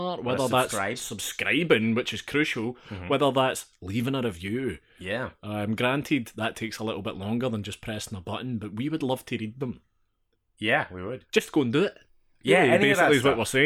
heart, whether that's subscribing, which is crucial, mm-hmm. whether that's leaving a review. Yeah. Um, granted, that takes a little bit longer than just pressing a button, but we would love to read them. Yeah, we would. Just go and do it. Yeah, yeah basically is what we're saying.